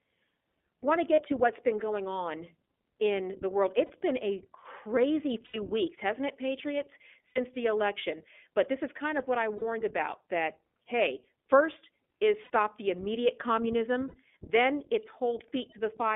Want to get to what's been going on in the world. It's been a crazy few weeks, hasn't it, Patriots, since the election? But this is kind of what I warned about that, hey, first is stop the immediate communism, then it's hold feet to the fire